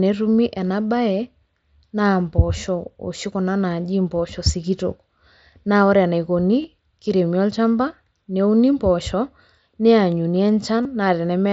tenetumi ena bae naa imboosho oshi kuna naaji imboosho sikitok. Naa ore enaikoni kiremi olchamba, neuni imboosho, neanyuni enjan naa temetai